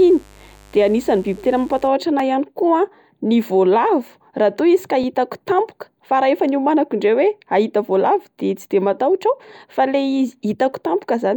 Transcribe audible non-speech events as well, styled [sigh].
De anisan'ny biby tena mampatahotra an'ahy ihany koa an ny voalavo raha toa izy ka itako tampoka fa raha efa [laughs] niomanako indray oe ahita voalavo de tsy de matahotra aho fa le izy itako tampoka izany